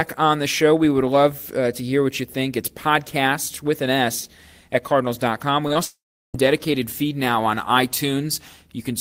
on the show, we would love uh, to hear what you think. It's podcast with an S at cardinals.com. We also dedicated feed now on iTunes. You can